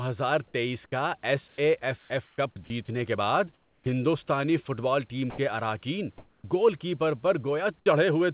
ہزار تیئیس کا S A F F cup جیتنے کے بعد ہندوستانی فٹ بال ٹیم کے اراکین گول کیپر پر گویا چڑھے ہوئے